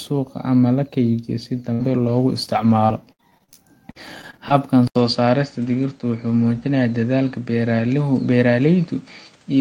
suuqa ama la keydiyo si dambe loogu isticmaalo. Habkan soo saarista digirta wuxuu muujinayaa dadaalka beeraleyda iyo